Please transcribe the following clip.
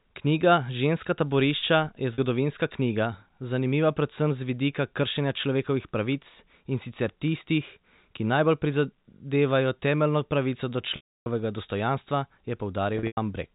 Knjiga Ženska taborišča je zgodovinska knjiga, zanimiva predvsem z vidika kršenja človekovih pravic, in sicer tistih, ki najbolj prizadevajo temeljno pravico do človekovega dostojanstva, je poudaril Jambrek.